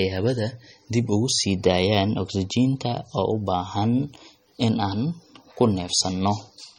ay hawada dib ugu sii daayaan ogsajiinta oo u baahan in aan ku neefsanno.